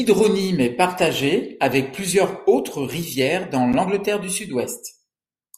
L'hydronyme est partagée avec plusieurs autres rivières dans l'Angleterre du Sud-Ouest.